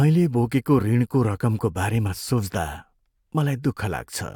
मैले बोकेको ऋणको रकमको बारेमा सोच्दा मलाई दुःख लाग्छ।